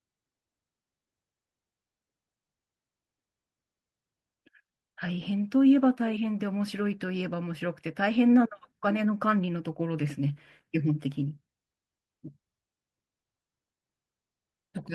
大変といえば大変で面白いといえば面白くて大変なのはお金の管理のところですね、基本的に。と